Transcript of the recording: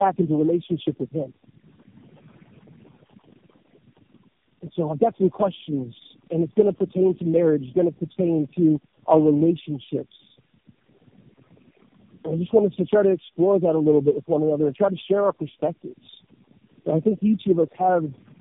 back into relationship with Him. And so I've got some questions, and it's going to pertain to marriage, it's going to pertain to our relationships. And I just want us to try to explore that a little bit with one another and try to share our perspectives. I think each of us have,